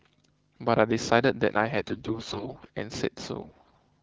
but I decided that I had to do so and said so